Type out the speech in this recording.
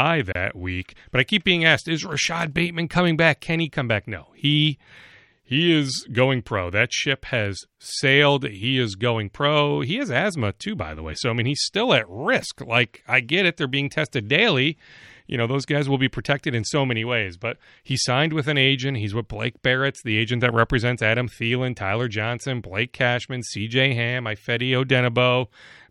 bye that week. But I keep being asked, is Rashod Bateman coming back? Can he come back? No, he he is going pro. That ship has sailed. He is going pro. He has asthma too, by the way. So I mean, he's still at risk. Like I get it, they're being tested daily. You know, those guys will be protected in so many ways. But he signed with an agent. He's with Blake Baratz, the agent that represents Adam Thielen, Tyler Johnson, Blake Cashman, C.J. Ham, Ifeadi Odenigbo